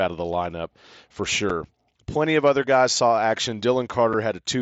out of the lineup for sure. Plenty of other guys saw action. Dylan Carter had a two